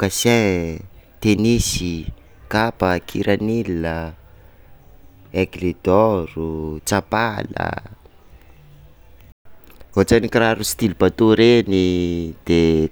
moccassin, tennis, kapa, kiranil, aigle d'or, tsapala, ohatran'ny kiraro style bateau reny, de ny